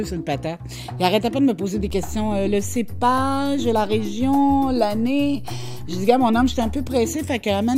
une patate. Il arrêtait pas de me poser des questions. Euh, le cépage, la région, l'année. Je dit, gars, mon homme, j'étais un peu pressée, fait que amène-moi